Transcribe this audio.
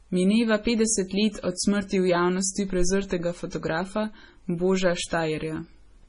Mineva petdeset let od smrti v javnosti prezrtega fotografa Boža Štajerja.